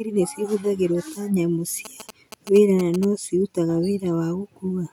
Ndigiri nĩ cihũthagĩrwo ta nyamũ cia wĩra na no cirutaga wĩra wa gũkuua.